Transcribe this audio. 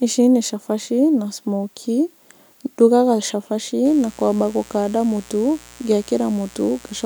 Ici nĩ cabaci, na smokie. Ndugaga cabaci na kwamba gũkanda mũtu, ngekĩra mũtu, ngacoka